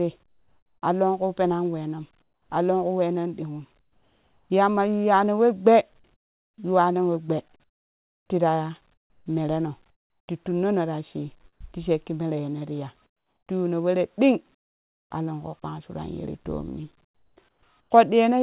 te a lonku penan wenom a lankuu wenan ɗogum yamma yuyyano we gbee yuwano we gbee tiira merena ti tunnonora shii ti shekki mere yene ri ya ti yuno weree ɗing a lonkuu kpan shuran yeri tomnim ƙoɗɗi yene